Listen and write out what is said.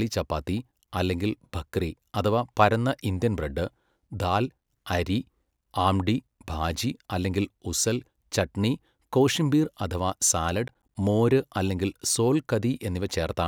ചപ്പാത്തി അല്ലെങ്കിൽ ഭക്രി അഥവാ പരന്ന ഇന്ത്യൻ ബ്രെഡ്, ദാൽ, അരി, ആമ്ടി, ഭാജി അല്ലെങ്കിൽ ഉസൽ, ചട്നി, കോഷിംബീർ അഥവാ സാലഡ്, മോര് അല്ലെങ്കിൽ സോൽ കദി എന്നിവ ചേർത്താണ്